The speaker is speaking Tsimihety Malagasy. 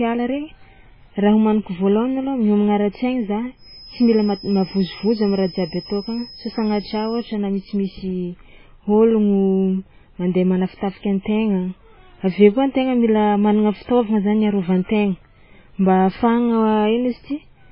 ala regny, raha homaniko voalôhany malôha miomagna ara-tsaigny za tsy mila ma- mavozovozo am'raha jiaby ataoko agny sao sagnatria ohatra na misimisy ôlogno mandeha manafitafika an-tegna, avy koa an-tegna mila managna fitaovagna zany iarovan-tegna mba ahafahagna ino izy ty